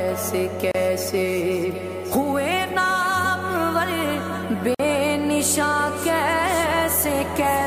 कैसे हुए नाम वर बेनिशा कैसे